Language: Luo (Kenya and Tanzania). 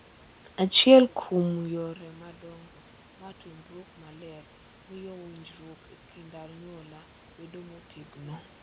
Achiel kuom yore madongo ma tudruok maler miyo winjruok e kind anyuola bedo motegno